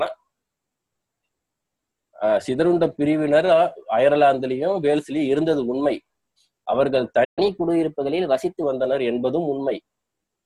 சிதறுண்ட பிரிவினர் அயர்லாந்துலயும் வேல்ஸ்லயும் இருந்தது உண்மை அவர்கள் தனி குடியிருப்புகளில் வசித்து வந்தனர் என்பதும் உண்மை